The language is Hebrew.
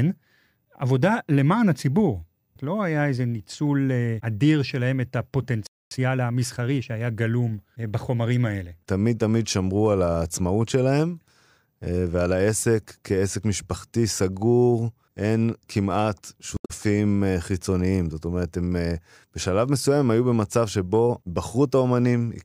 עבודה למען הציבור. לא היה איזה ניצול אה, אדיר שלהם את הפוטנציאל המסחרי שהיה גלום אה, בחומרים האלה. תמיד תמיד שמרו על העצמאות שלהם אה, ועל העסק כעסק משפחתי סגור. אין כמעט שותפים חיצוניים. זאת אומרת, הם בשלב מסוים היו במצב שבו בחרו את האומנים,